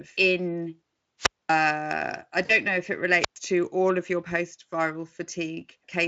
in? Uh, I don't know if it relates to all of your post-viral fatigue